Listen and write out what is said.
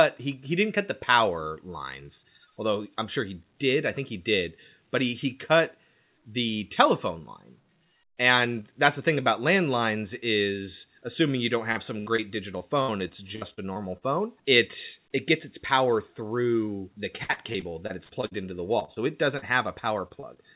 he he didn't cut the power lines, although I'm sure he did. I think he did, but he he cut the telephone line. And that's the thing about landlines is assuming you don't have some great digital phone, it's just a normal phone. It it gets its power through the cat cable that it's plugged into the wall. So it doesn't have a power plug.